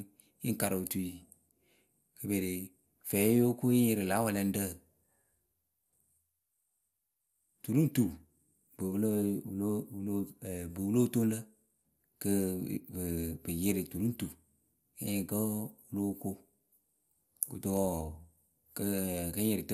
ŋ karǝ otui, fɛɛ yóo ko yɨ ŋ yɩrɩ lá wɛlɛŋrǝ. Tu ru ŋ tu ŋpǝ pɨ lóo toŋ lǝ kɨ pɨ yɩrɩ tu ru ŋ tu pɨ ŋ nyɩŋ kǝ́ wǝ lóo ko. Kɨto wɔɔ. kɨŋyɩrɩtǝ